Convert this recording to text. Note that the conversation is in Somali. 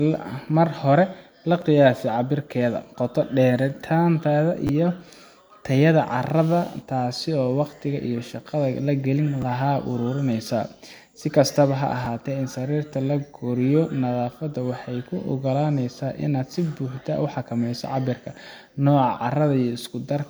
mar hore loo qiyaasay cabbirkeeda, qoto dheeraanteeda iyo tayada carrada taasoo waqtiga iyo shaqada la gelin lahaa aad u yareyneysa si kastaba ha ahaatee in sariirta lagu koriyo naftaada waxay kuu oggolaaneysaa inaad si buuxda u xakameyso cabbirka, nooca carrada, isku-darka